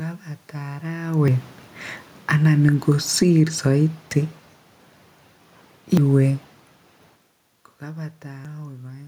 kokaibata arawet anan ingosir saiti iwe kokaibata arawek aengu.